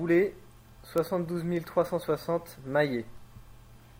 Boullay, soixante-douze mille trois cent soixante Mayet